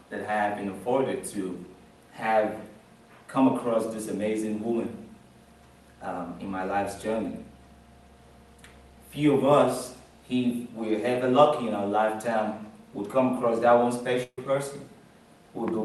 that I have been afforded to have come across this amazing woman um, in my life's journey. Few of us, if we're ever lucky in our lifetime, would come across that one special person who will be